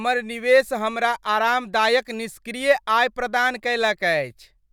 हमर निवेश हमरा आरामदायक निष्क्रिय आय प्रदान कयलक अछि।